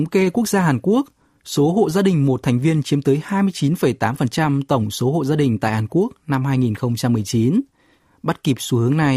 kê Quốc gia Hàn Quốc, số hộ gia đình một thành viên chiếm tới 29,8% tổng số hộ gia đình tại Hàn Quốc năm 2019. Bắt kịp xu hướng này,